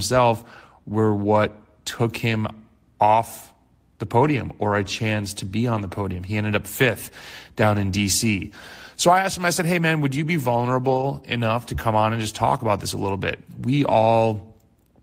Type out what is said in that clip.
himself, were what took him off the podium or a chance to be on the podium. He ended up fifth down in DC. So I asked him, I said, Hey, man, would you be vulnerable enough to come on and just talk about this a little bit? We all,